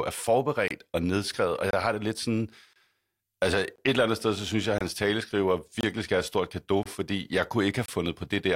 er forberedt og nedskrevet, og jeg har det lidt sådan, øh, altså et eller andet sted, så synes jeg, at hans taleskriver virkelig skal have et stort kado, fordi jeg kunne ikke have fundet på det der.